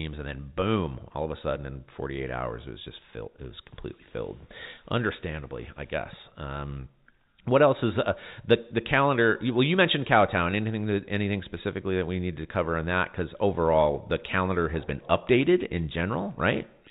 and then boom, all of a sudden, in 48 hours, it was just filled. It was completely filled, understandably, I guess. Um, what else is uh, the the calendar? Well, you mentioned Cowtown. Anything that, anything specifically that we need to cover on that? Because overall, the calendar has been updated in general, right?